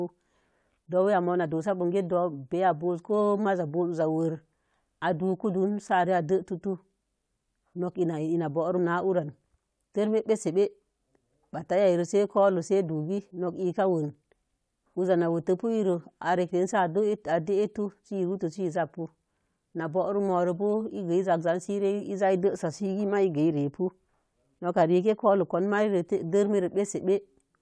dowii ya moiz nok na doza beniya mowusə. A dukun dun sə a'a detutu'u nok i n burun na wuran dəmii bənsə bəə. Ba'atah ii re sə a kolowu nok ika werni. wuza na werti bu ire a rə ren si ii dən'utu sə i runtuto sə ii zanbu n buwun mo̱ren mo̱o̱ re ii zan kə zan mooru yan ma sə i za idəsə yan sə i ga'a sə irebu noka rekə ā kolo kon marrii dəlləmi marrii bensə beə